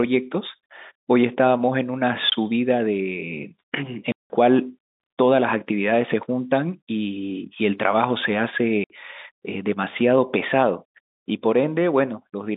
proyectos, hoy estábamos en una subida de, en cual todas las actividades se juntan y, y el trabajo se hace eh, demasiado pesado. Y por ende, bueno, los